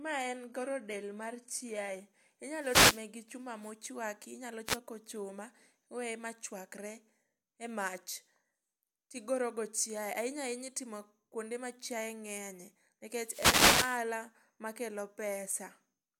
Ma en goro del mar chiaye, inyalo time gi chuma mochuaki, inyalo chuako chuma iwe machuakre emach, tigoro go chiaye. Ahinya ahinya itimo kuonde ma chiaye ng'enye, nikech en ohala ma kelo pesa.